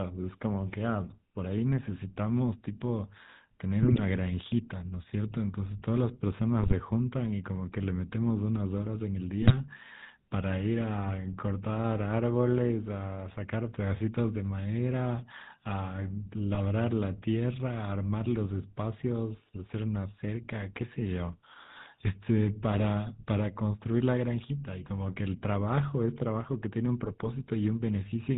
Es como que, ah, por ahí necesitamos, tipo, tener una granjita, ¿no es cierto? Entonces todas las personas se juntan y como que le metemos unas horas en el día para ir a cortar árboles, a sacar pedacitos de madera, a labrar la tierra, a armar los espacios, hacer una cerca, qué sé yo, este, para, para construir la granjita. Y como que el trabajo es trabajo que tiene un propósito y un beneficio